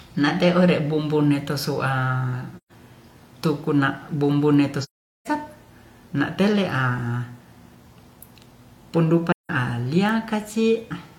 na'te ore'bumbutusu'a tu'kuna bumbu netusukecap na'tele'a pundupan a lia kaci